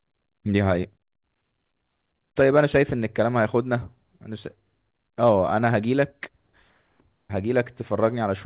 دي حقيقة طيب انا شايف ان الكلام هياخدنا انا س... اه انا هجيلك هجيلك تفرجني على شوية